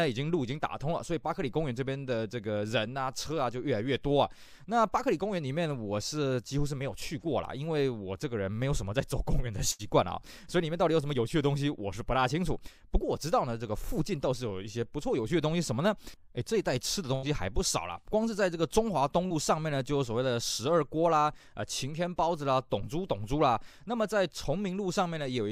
呢，已经路已经打通了，所以巴克里公园这边的这个人啊、车啊就越来越多啊。那巴克里公园里面，我是几乎是没有去过了，因为我这个人没有什么在走公园的习惯啊，所以里面到底有什么有趣的东西，我是不大清楚。不过我知道呢，这个附近倒是有一些不错有趣的东西，什么呢？哎，这一带吃的东西还不少了，光是在这个中华东路上面呢，就有所谓的十二锅啦，呃，晴天包。包子啦，董猪董猪啦，那么在崇明路上面呢，也有一